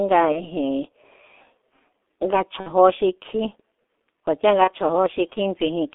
nga ijin nga chjajo xikjin kuacha nga chjajo xikjin ndsijin